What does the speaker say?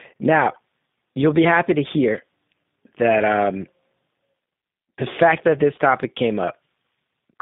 Now, you'll be happy to hear that um, the fact that this topic came up